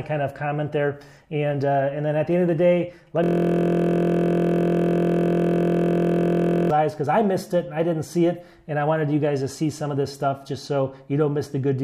kind of comment there. And, uh, and then at the end of the day, let eyes because I missed it. I didn't see it. And I wanted you guys to see some of this this stuff just so you don't miss the good